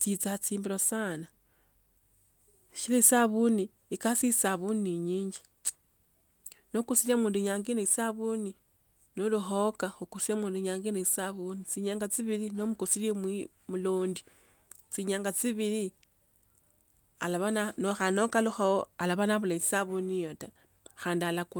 itsitsanga etsimbiro sana. Shichira esavuni ekasi ye savuni neinyishi. Nokusiya mundu inyanga ino esavuni, noruhokha okosemwe nenyange ni esavuni, tsinyanga tsivili nomkusiye omu mulondi tsinyanga tsivili, alava na no kha nokalukhao olava navulai esavuni hiyo ta, khanda alakula,